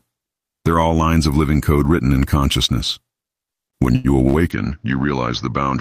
they're all lines of living code written in consciousness. When you awaken, you realize the boundaries between